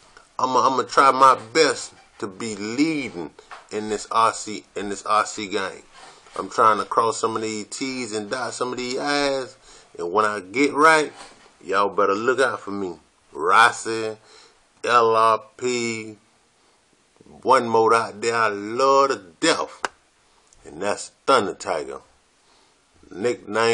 I'm a, I'm a try my best to be leading in this RC, in this RC game. I'm trying to cross some of these T's and dot some of these I's. And when I get right, Y'all better look out for me. Rossi, LRP, one mode out there I love to death. And that's Thunder Tiger. Nickname